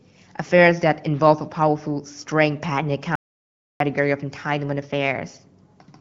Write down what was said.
affairs that involve a powerful straying partner come category of entitlement affairs